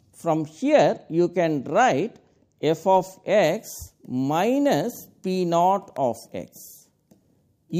from here you can write f of x minus p naught of x